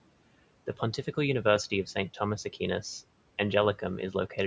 The Pontifical University of Saint Thomas Aquinas, "Angelicum" is located